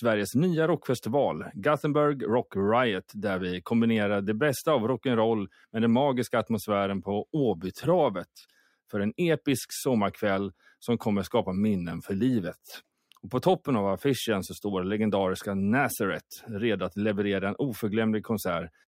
Västsveriges nya rockfestival, Gothenburg Rock Riot, där vi kombinerar det bästa av rock'n'roll med den magiska atmosfären på Åbytravet för en episk sommarkväll som kommer skapa minnen för livet. Och på toppen av affischen så står legendariska Nazareth redo att leverera en oförglömlig konsert.